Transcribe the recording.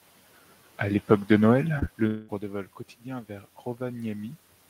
À l'époque de Noël, le nombre de vols quotidiens vers Rovaniemi